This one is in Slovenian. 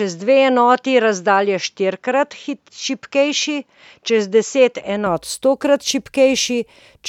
čez dve enoti razdalje štirikrat šibkejši, čez deset enot stokrat šibkejši,